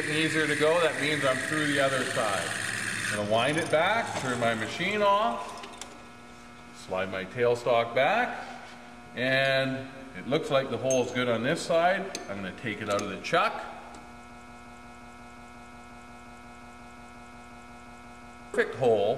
getting easier to go. That means I'm through the other side. I'm gonna wind it back, turn my machine off, slide my tailstock back, and it looks like the hole's good on this side. I'm gonna take it out of the chuck perfect hole,